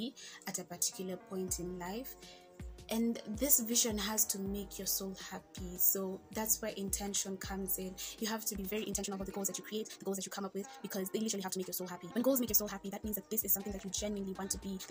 be at a particular point in life and this vision has to make your soul happy so that's where intention comes in you have to be very intentional about the goals that you create the goals that you come up with because they literally have to make your soul happy when goals make your soul happy that means that this is something that you genuinely want to be